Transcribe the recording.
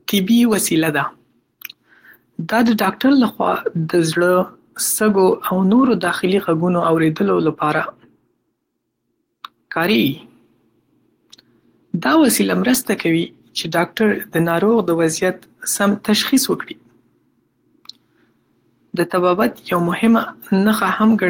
طبي وسیله ده. دا د ډاکټر لخوا د زړه، سږو او نورو داخلي غږونو اورېدلو لپاره کارېږي. دا وسیله مرسته کوي چې ډاکټر د ناروغ د وضعیت سم تشخیص وکړي. د طبابت یوه مهمه نښه هم